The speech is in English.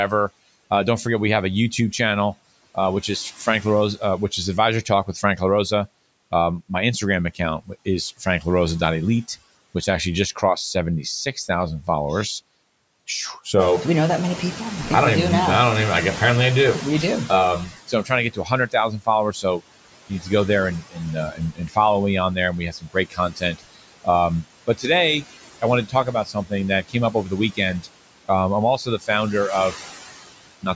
whatever, uh, don't forget we have a YouTube channel, uh, which is Frank LaRosa, uh, which is Advisor Talk with Frank LaRosa. Um, my Instagram account is franklarosa.elite, which actually just crossed 76,000 followers. So do we know that many people? I think I don't we even, do now. I don't even. Like, apparently, I do. You do. Um, so I'm trying to get to 100,000 followers. So you need to go there and and, uh, and, and follow me on there. And we have some great content. Um, but today I wanted to talk about something that came up over the weekend. Um, I'm also the founder of, not